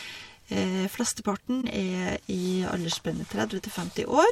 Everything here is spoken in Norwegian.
Flesteparten er i aldersspennet tredve til femti år.